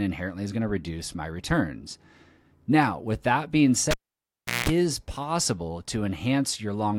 inherently is going to reduce my returns. Now, with that being said, is possible to enhance your long